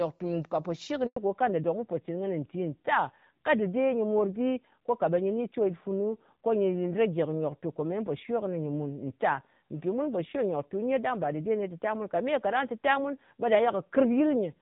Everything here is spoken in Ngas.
nyòktu nyɨ ɗa mù ka pòshi kɨni ko kanda ɗok mu pò cɨn kɨnɨ nti ncya. Ka dɨde nyɨ morbi ko ka ɓe nyɨ ni coryɨt funu, ko nyɨ nyɨ ràge kɨ nyòktu kòmèye mun pò shwe kɨnɨ nyɨ mùn ncya. Mpò mun pò shwe kɨ nyoktu nyet, ɗang bà teni dɨde kɨni tɨta mun ka. Mpì me ye tɨta mun, ɓe ye kɨ kɨrp yɨl nyɨ.